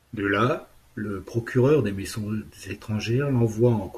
De là, le procureur des Missions étrangères l'envoie en